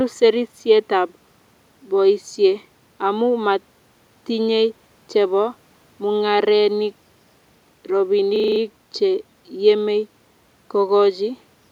serisietab boisie amu matinyei chebo mung'arenik robinik che yemei kokochi